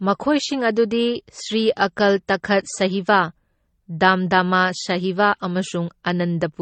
ꯃꯈꯣꯢꯁꯤꯡ ꯑꯗꯨꯗꯤ ꯁ꯭ꯔꯤ ꯑꯀꯜ ꯇꯈꯠ ꯁꯥꯍꯤꯕ, ꯗꯝꯗꯥꯃꯥ ꯁꯥꯍꯤꯕ ꯑꯃꯁꯨꯡ ꯑꯥꯅꯟꯗꯄꯨꯔ